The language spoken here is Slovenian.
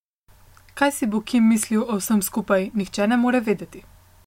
Kaj si bo Kim mislil o vsem skupaj, nihče ne more vedeti.